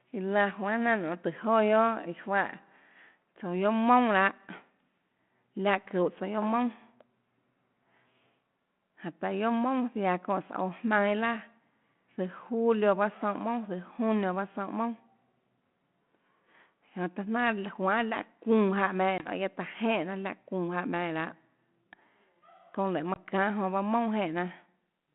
Iã laã juanhà jnanà nonê tùhå joà guiohàiã juáhã guiohà mounà lahâ láhã çuhå tsouã guiohà mounà jánhå taã guiohà mounà ziaã çounã sùhå aouã jmaønâ iâ laà zøhå julio zøhå paâ soúnhã mounàjunio paâ soúnhã mounà jánhå taã jnanà juanhà láhã çuunã jáhã meinhâ eínã nonê guiaã taã jenè jnanà láhã çuunã jáhã meinhâ eínã lahâ çounã léhå manã çanhâ jonã pahâ mounà jenè jnanàiã jonã juánhã jnanà nénå jmaønâ mønâ tøhê soúnhã mounà jonã jonã søã jinhâ